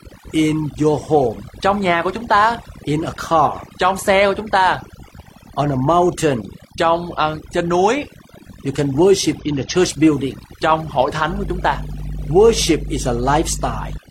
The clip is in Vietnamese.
in your home trong nhà của chúng ta in a car trong xe của chúng ta on a mountain trong uh, trên núi you can worship in the church building trong hội thánh của chúng ta worship is a lifestyle